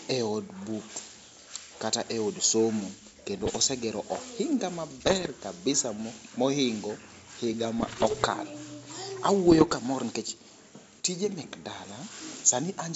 e od buk kata eod somo kendo osegero ohinga maber kabisa mohingo higa mokalo . Awuoyo kamor nikech tije mek dala sani